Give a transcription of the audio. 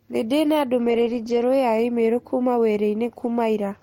Nĩ ndĩ na ndũmĩrĩri njerũ ya i-mīrū kuuma wĩra-inĩ kuuma ĩra.